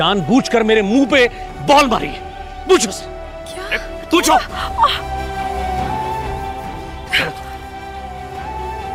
जानबूझकर मेरे मुंह पे बॉल मारी है पूछो से पूछो